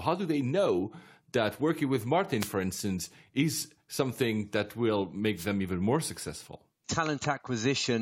How do they know that working with Martin, for instance, is something that will make them even more successful? talent acquisition